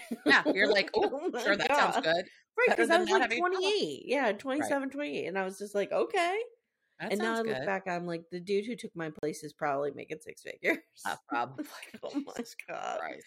Yeah, you're like, oh, sure, that God. sounds good. Right, because I was like 28. Yeah, 27, right. 28. And I was just like, okay. That and now I look good. back, I'm like, the dude who took my place is probably making six figures. Uh, probably. oh my god. Christ.